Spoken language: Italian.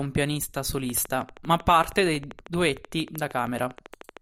un pianista solista, ma parte dei duetti da camera.